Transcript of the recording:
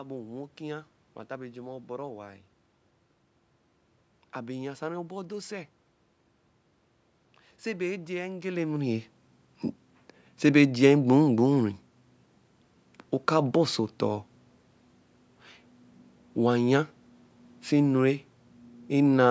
bɛ onwi okwia bara ntɛ abɛrɛ ju mɔ ɔbɔru-owa-e. Abɛ rɛ yasaru oba odo sɛ? Sɛ bɛ je-e mgelewu ri-ɛ, sɛ bɛ je-e mgbɔgbɔ rɛ. ɔka ba oso ɔtɔɔ, owa ya si enu rɛ naa